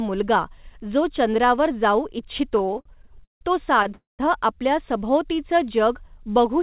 मुलगा जो चंद्रावर जावू ईच्छितो तो साधं आपल्या सभोवतीचं जग बघु